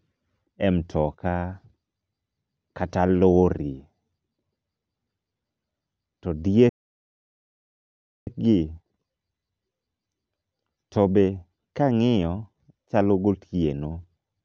e mtoka kata lori .To diekgi tobe kang'iyo chalo gotieno